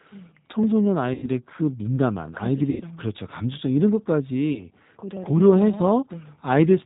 네. 청소년 아이들의 그 민감한 감수성. 아이들이 그렇죠 감수성 이런 것까지 고려해서, 고려해서 네. 아이들